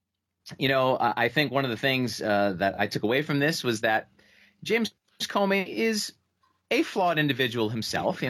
you know, I think one of the things uh, that I took away from this was that James Comey is a flawed individual himself. You